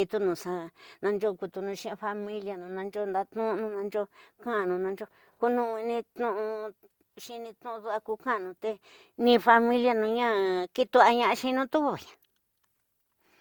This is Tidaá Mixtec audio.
nanyo kutunu xi in familia un nanyo natnu'unu nanyo ka ánu, nayo, ko no nweni tnu'u xini tnu'udu'a ku ka'anu te ni familia ña kitu'ana'axinu tu baya.